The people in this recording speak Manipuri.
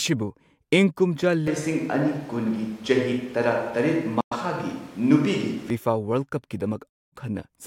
ꯃꯁꯤꯕꯨ ꯏꯪ ꯀꯨꯝꯖꯥ ꯂꯤꯁꯤꯡ ꯑꯅꯤ ꯀꯨꯟꯒꯤ ꯆꯍꯤ ꯇꯔꯥꯇꯔꯦꯠ ꯃꯈꯥꯒꯤ ꯅꯨꯄꯤꯒꯤ ꯐꯤꯐꯥ ꯋꯥꯔꯜꯗ ꯀꯞꯀꯤꯗꯃꯛ ꯍꯟꯅ